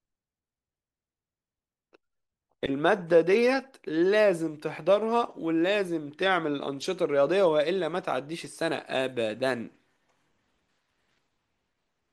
المادة ديت لازم تحضرها ولازم تعمل الأنشطة الرياضية وإلا ما تعديش السنة أبدا